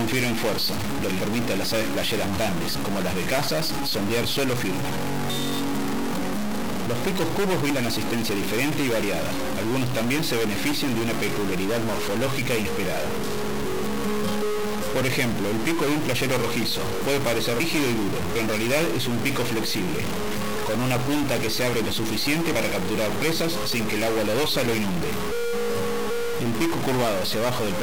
confieren fuerza, lo permite a las aves playeras más grandes, como las becasas, sondear suelo firme. Los picos curvos brindan asistencia diferente y variada. Algunos también se benefician de una peculiaridad morfológica inesperada. Por ejemplo, el pico de un playero rojizo puede parecer rígido y duro, pero en realidad es un pico flexible, con una punta que se abre lo suficiente para capturar presas sin que el agua lodosa lo inunde. El pico curvado hacia abajo del